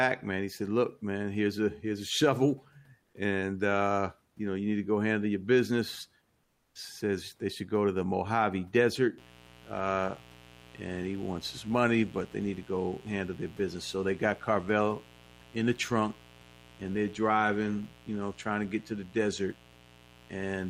back, man. He said, "Look, man, here's a here's a shovel, and uh, you know you need to go handle your business." says they should go to the Mojave Desert. Uh, and he wants his money, but they need to go handle their business. So they got Carvel in the trunk and they're driving, you know, trying to get to the desert. And uh,